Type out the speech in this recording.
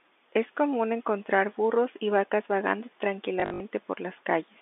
Es común encontrar burros y vacas vagando tranquilamente por las calles.